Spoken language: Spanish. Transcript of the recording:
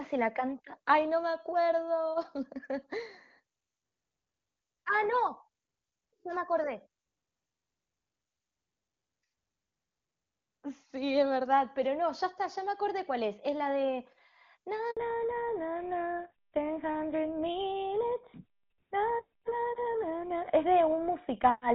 se la canta. Ay, no me acuerdo. Ah, no, no me acordé. Sí, es verdad, pero no, ya está, ya me acordé cuál es. Es la de na na na na na, ten hundred minutes. na, na, na. Es de un musical,